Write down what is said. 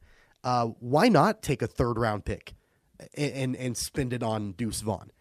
uh, why not take a third round pick and, and, and spend it on Deuce Vaughn?